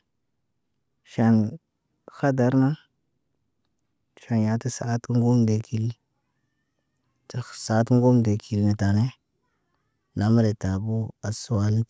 ʃan khadar na ʃaan yaa tə saat tə ŋgo dee kil; Təkh saat goŋg dee kil ya tane namare taboo as- suwal